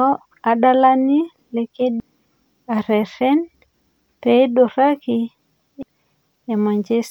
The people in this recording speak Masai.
adalani le kedienye areren peiduraki e Manchester